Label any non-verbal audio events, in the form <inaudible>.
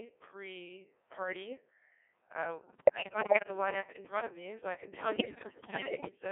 pre party. Uh, I finally had the lineup in front of me so I could <laughs> tell you who's playing instead